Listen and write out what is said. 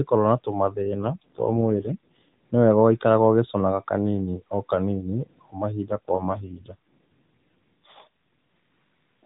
ingĩkorwo na tũmathina twa mwĩri, nĩwega ũgaikaraga ũgĩcũnaga o kanini, o kanini, mahinda kwa mahinda.